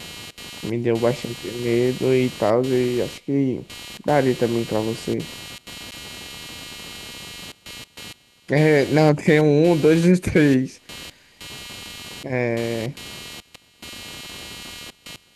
Me deu bastante medo e tal, e acho que daria também pra você. É, não, tem um, um, dois e três. É,